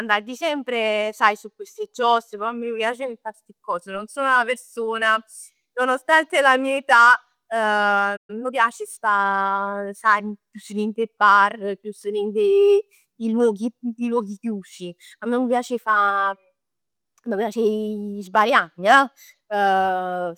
andati sempre sai su queste giostre. Poi a me m'piace a fa sti cos. Non sono la persona, nonostante la mia età, nun m' piace 'e sta, chius dint 'e bar, chius dint 'e i luoghi chiusi. A me m' piac 'e fa, mi piace 'e ji sbariann ja.